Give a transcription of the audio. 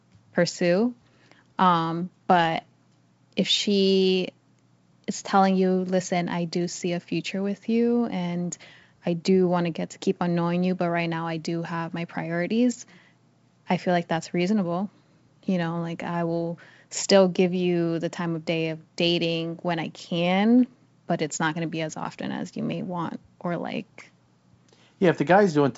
pursue um, but if she is telling you listen i do see a future with you and i do want to get to keep on knowing you but right now i do have my priorities i feel like that's reasonable you know, like I will still give you the time of day of dating when I can, but it's not going to be as often as you may want or like. Yeah, if the guy's doing